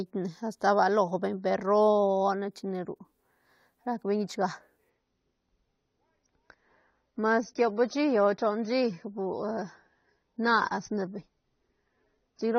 ne asta balo beñ per rrone chine ru rac beñ llechga mas tiop shí o choon shí bua nas ne beñ chic ro